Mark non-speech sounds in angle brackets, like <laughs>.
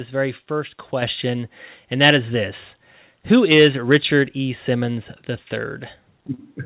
this very first question, and that is this: Who is Richard E. Simmons the third? <laughs>